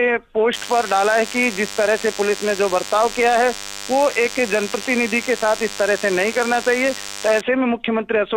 के पोस्ट पर डाला है कि जिस तरह से पुलिस ने जो बर्ताव किया है वो एक जनप्रतिनिधि के साथ इस तरह से नहीं करना चाहिए तो ऐसे में मुख्यमंत्री अशोक